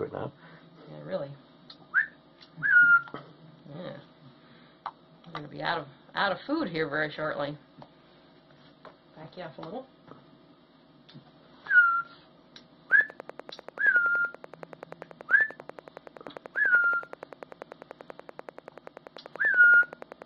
it now. Yeah, really. Yeah. I'm going to be out of out of food here very shortly. Back you off a little.